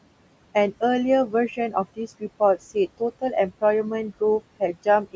an earlier version of this report said total employment growth had jumped